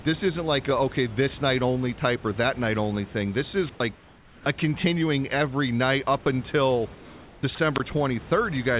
this isn't like, a, okay, this night only type or that night only thing. This is like a continuing every night up until December 23rd. You guys